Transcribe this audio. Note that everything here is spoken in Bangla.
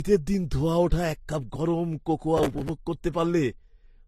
শীতের দিন ধোঁয়া ওঠা এক কাপ গরম কোকোয়া উপভোগ করতে পারলে